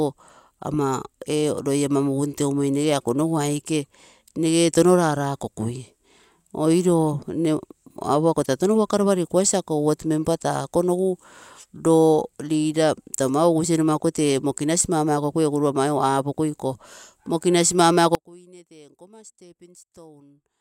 ee loi ama mugum teumoi nese apokuine akonogu aike nege touno rarakokui oiro apo ako amo taa worka touno ropa rekuasi ako wot member taa ikonogu loo leader taa mau ugusie ee mokinas mama kegui egu mau apokui mokinas mama